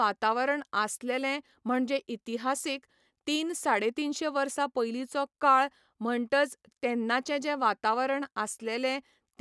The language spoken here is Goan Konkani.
वातावरण आसलेलें म्हणजे इतिहासीक, तीन साडे तिनशें वर्सां पयलींचो काळ म्हणटच तेन्नाचें जें वातावरण आसलेलें,